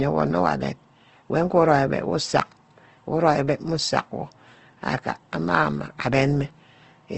wor onor wor aben mme uriomi beh usack. mme urîomibe umu sack wor agba. amama aben 'mme.